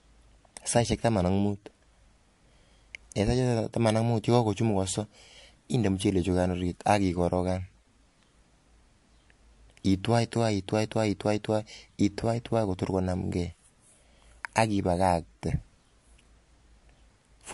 mut ak yekakochumukoso inde muchelek choton akikorogan akitwaitwai Kotor konamgei